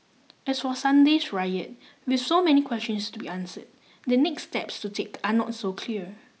as for Sunday's riot with so many questions to be answered the next steps to take are not so clear